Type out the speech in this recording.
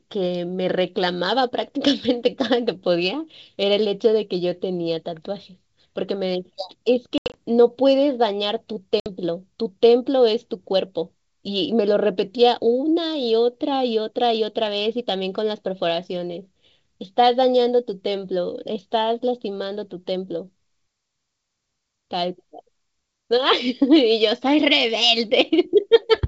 que me reclamaba prácticamente cada que podía era el hecho de que yo tenía tatuajes, porque me decía, es que no puedes dañar tu templo, tu templo es tu cuerpo. Y me lo repetía una y otra y otra y otra vez y también con las perforaciones. Estás dañando tu templo, estás lastimando tu templo, tal. Y yo soy rebelde.